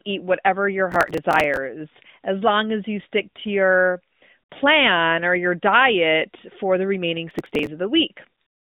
eat whatever your heart desires as long as you stick to your plan or your diet for the remaining 6 days of the week.